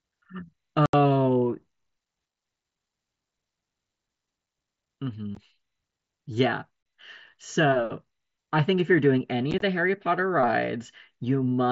Oh, hmm Yeah. So I think if you're doing any of the Harry Potter rides, you